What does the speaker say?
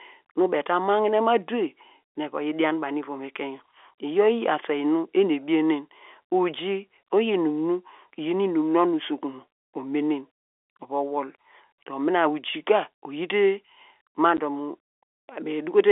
nu baw eta magnen mu aduwey nu eva yi dian banu ivom ekein yor, iyor iyi aswei nu em ebinen, iyi oyi inum nu onu ukun omenen ova wol do nina iyi ka oyi te ma dor mu eduko te